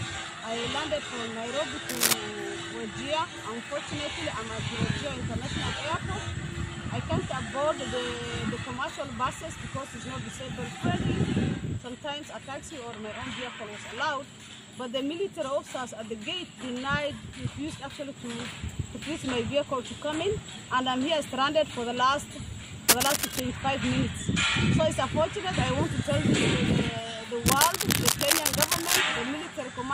I landed from Nairobi to Wajir. Unfortunately, I'm at Wajir International Airport. I can't aboard the, the commercial buses because it's not disabled friendly. Sometimes a taxi or my own vehicle was allowed but the military officers at the gate denied, refused actually to, to please my vehicle to come in, and I'm here stranded for the last for the last 25 minutes. So it's unfortunate. I want to tell the, the, world, the Kenyan government, the military